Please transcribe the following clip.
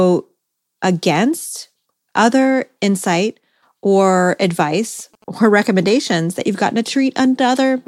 go against other insight or advice or recommendations that you've gotten to treat another